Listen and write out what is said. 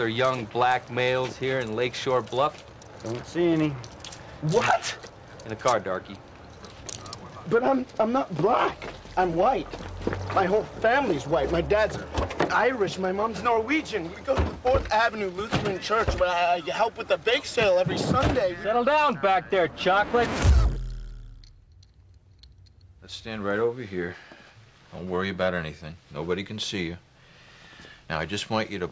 young black males here in Lakeshore Bluff? Don't see any. What? In the car, darky. But I'm, I'm not black. I'm white. My whole family's white. My dad's Irish. My mom's Norwegian. We go to the Fourth Avenue Lutheran Church where I, I help with the bake sale every Sunday. Settle down back there, chocolate. Let's stand right over here. Don't worry about anything. Nobody can see you. Now, I just want you to